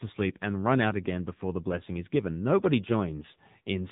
to sleep, and run out again before the blessing is given. Nobody joins in